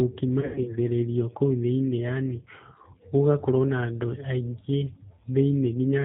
gũkimanithĩrĩrio kũu thĩini yaani gũgakorwo na andũ aningĩ kũu thĩinĩ nginya